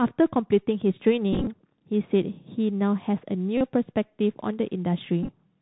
after completing his training he said he now has a new perspective on the industry